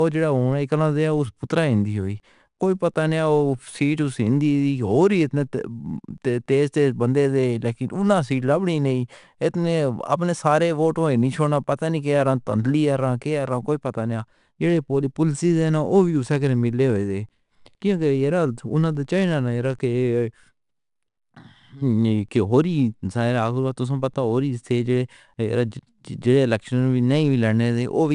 اوجوݨا اُس پُترا ہِندی ہوئی کوئی پَتہ نہ اُسّے سِیٹ اُس ہِندی دی ہوری تیز تیز بَندے دے۔ لیکِن اُنّاں سِیٹ لاوَݨی نہیں اِتنے اپنے سارے ووٹاں نے چھوڑنا پَتہ نہیں کیا طَنطری کیا کوئی پَتہ نہیں ایہ پولِیسِس ہے نہ وِیوس کَر مِلے ہوئے کیوں کہ اُنت چینی نِراکار۔ کہ ہوری ساے رات کو بَتاؤ ہوری تھے اِلیکشن نہ لڑنے دے۔ اَوے!